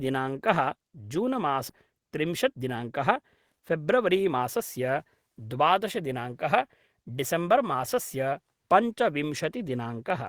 दिनाङ्कः जूनमासस्य त्रिंशत् दिनाङ्कः फ़ेब्रवरिमासस्य द्वादशदिनाङ्कः डिसेब्मर् मासस्य पञ्चविंशतिदिनाङ्कः